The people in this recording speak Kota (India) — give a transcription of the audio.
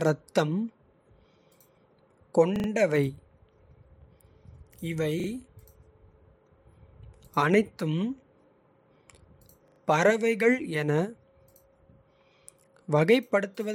இரத்தம் கொண்டவை. இவை அனைத்தும் பறவைகள் என. வகைப்படுத்தப்படுவதற்கான